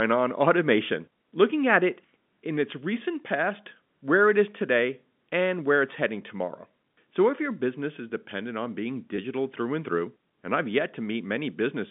on automation, looking at it in its recent past, where it is today, and where it's heading tomorrow. So, if your business is dependent on being digital through and through, and I've yet to meet many businesses